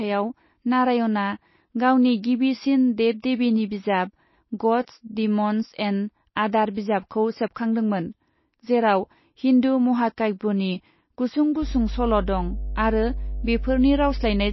माइथायाव नारायणआ गावनि गिबिसिन देब देबीनि बिजाब, ग'ड्स, डिम'न्स एन्ड आदार बिजाबखौ सेबखांदोंमोन, जेराव हिन्दू महाकाब्यनि गुसुं गुसुं सल' दं आरो बेफोरनि रावस्लायनाय